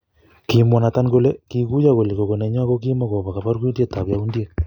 kimwa Nathan kole kiguyo kole gogo nenywa kokimo kopo porgidet ab yaundiek